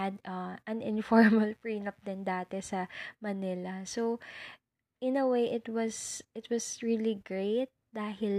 had uh, an informal prenup din dati sa Manila. So, in a way, it was, it was really great dahil